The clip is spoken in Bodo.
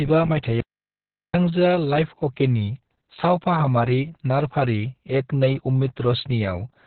मायथाइयाव, बिथां‍जोआ लाइफ अकेनि सावफाहामारि नारफारि एक नई उम्मीद - र'शनी आव